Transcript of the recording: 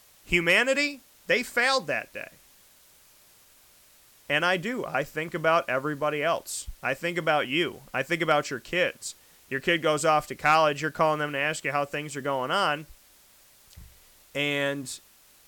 Humanity, they failed that day. And I do. I think about everybody else. I think about you. I think about your kids. Your kid goes off to college, you're calling them to ask you how things are going on. And